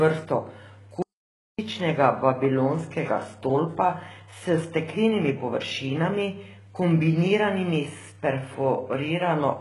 vrsto kubističnega Babilonskega stolpa s steklenimi površinami, kombiniranimi s perforirano